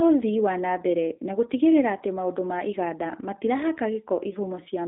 ũthii wa na mbere na gũtigĩrĩra atĩ maũndũ ma iganda matirahaka gĩko ihumo cia